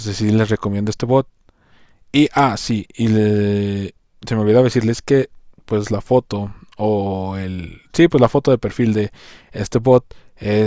Entonces sí les recomiendo este bot. Y ah, sí, y se me olvidaba decirles que pues la foto o el sí, pues la foto de perfil de este bot